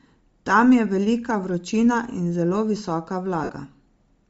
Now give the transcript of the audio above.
Tam je velika vročina in zelo visoka vlaga.